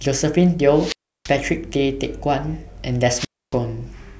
Josephine Teo Patrick Tay Teck Guan and Desmond Kon